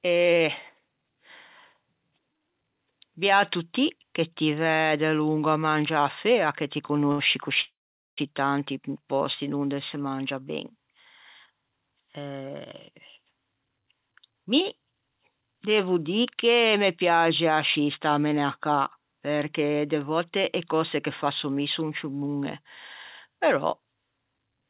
e beato ti che ti væ delongo à mangiâ feua che ti conosci coscì tanti pòsti donde se mangia ben. Mi devo dî che me piaxe ascì stâmene à cà perché de vòtte e cöse che fasso mi son ciù boñe però